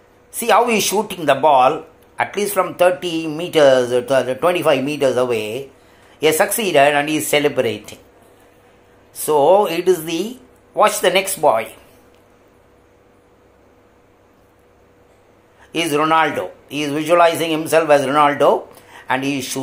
See how he's shooting the ball at least from 30 meters uh, to 25 meters away. He succeeded and he is celebrating. So it is the Watch the next boy. Is Ronaldo. He is visualizing himself as Ronaldo and he is